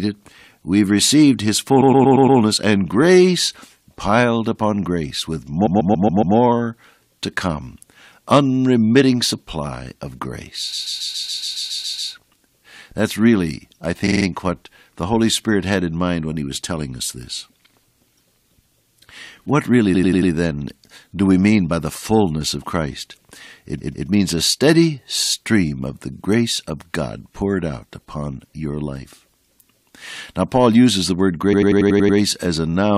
it We've received his fullness and grace piled upon grace with more to come, unremitting supply of grace. That's really, I think, what the Holy Spirit had in mind when he was telling us this. What really then do we mean by the fullness of Christ? It means a steady stream of the grace of God poured out upon your life. Now, Paul uses the word grace as a noun